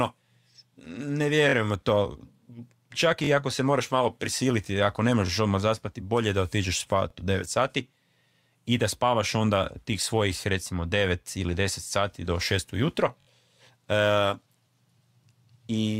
ono, ne vjerujemo to. Čak i ako se moraš malo prisiliti, ako ne možeš odmah zaspati, bolje da otiđeš spavati u 9 sati i da spavaš onda tih svojih recimo 9 ili 10 sati do 6 ujutro. E, I